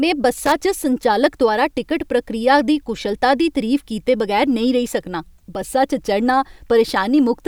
में बस्सा च संचालक द्वारा टिकट प्रक्रिया दी कुशलता दी तरीफ कीते बगैर नेईं रेही सकनां। बस्सा च चढ़ना परेशानी मुक्त